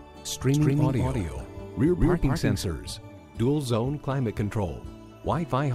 streaming audio, rear parking sensors, dual zone climate control, Wi-Fi